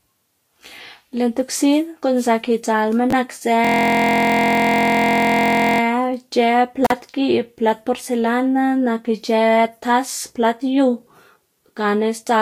Lo ti kwsin gu'n zak idzalma nakzë ic̲h̲ë plat giꞌb, plat porselana, nak ic̲h̲ë tas, plat yu gana sdzalma